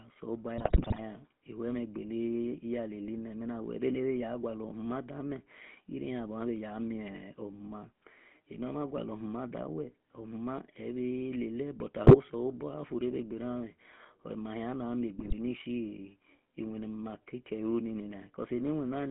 oselobia ya kpa an ihuemhen gbe ne ya leli men meh nawel bhe ne bha ya gha mie ohuma enomhangualo hama da meh ohuma ebhelelel but ahuoselobua ofure bhe gheramhen oe ma hia yan ya mie ghe bhe ni shi winna ni because eni siwinani